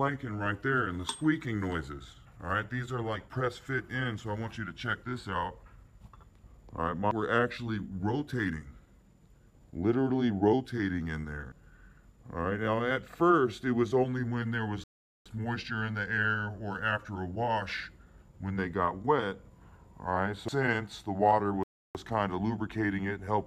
clanking right there and the squeaking noises. All right, these are like press fit in, so I want you to check this out. All right, mine were actually rotating, literally rotating in there. All right, now at first it was only when there was moisture in the air or after a wash when they got wet Alright, so sense. The water was kind of lubricating it, helping